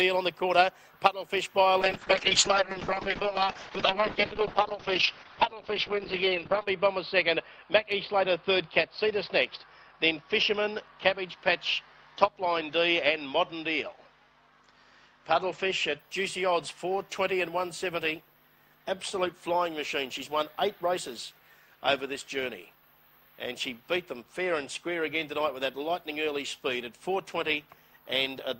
Deal on the corner. Puddlefish by a length, Mackie Slater and Brumby Bomber, but they won't get little Puddlefish. Puddlefish wins again, Brumby Bomber second, Mackie Slater third, Catsetus next. Then Fisherman, Cabbage Patch, top line D and Modern Deal. Puddlefish at juicy odds, 420 and 170. Absolute flying machine. She's won eight races over this journey. And she beat them fair and square again tonight with that lightning early speed at 420 and